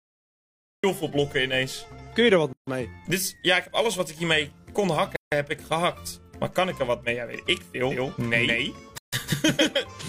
hier. heel veel blokken ineens. Kun je er wat mee? Dus ja, ik heb alles wat ik hiermee kon hakken, heb ik gehakt. Maar kan ik er wat mee? Ja, weet ik veel. Nee.